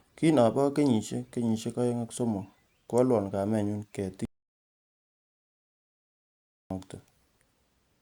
Kingobo kenyisiek kenyisiek aeng ak somok koalwo kametnyu ketit amwokte